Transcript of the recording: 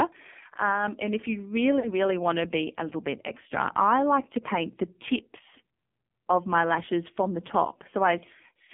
Um, and if you really, really want to be a little bit extra, I like to paint the tips of my lashes from the top. So I